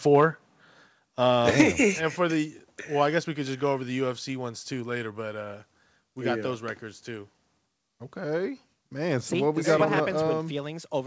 four. Uh, and for the well, I guess we could just go over the UFC ones too later, but uh, we got yeah. those records too. Okay, man. So See, what we got? What happens the, um, when feelings